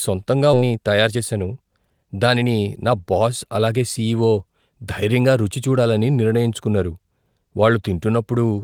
సొంతంగా వంటకాన్ని తయారు చేసాను, దానిని నా బాస్, అలాగే సీఈఓ ధైర్యంగా రుచి చూడాలని నిర్ణయించుకున్నారు. వాళ్లు తింటున్నప్పుడు